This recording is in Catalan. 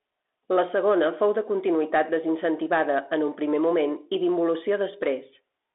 La segona fou de continuïtat desincentivada, en un primer moment, i d'involució després.